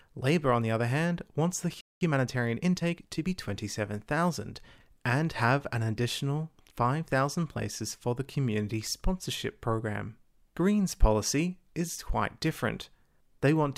Labour, on the other hand, wants the humanitarian intake to be 27,000 and have an additional 5,000 places for the community sponsorship program. Green's policy is quite different. They want